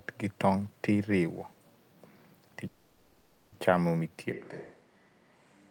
gi tong' tiriwo tichamo mi itieko tee.